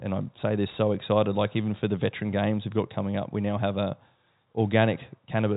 And I say this so excited, like even for the veteran games we've got coming up, we now have a organic cannabis